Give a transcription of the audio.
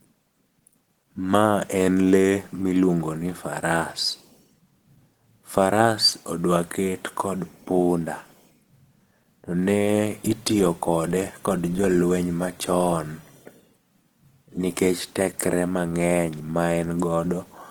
Ma en lee miluongo ni faras. Faras odwa ket kod punda. Ne itiyo kode kod jolueny machon nikech tekre mang'eny ma en godo